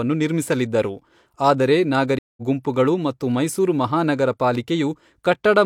ನಿರ್ಮಿಸಲಿದ್ದರು, ಆದರೆ ನಾಗರಿಕ ಗುಂಪುಗಳು ಮತ್ತು ಮೈಸೂರು ಮಹಾನಗರ ಪಾಲಿಕೆಯು ಕಟ್ಟಡ